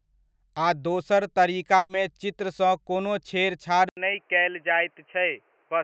आ दोसर तरीकामे चित्रसँ कोनो छेड़छाड़ नहि कयल जाइत छै, बस।